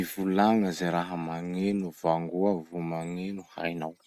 Mivolagna ze raha magneno vangoa vô magneno hainao.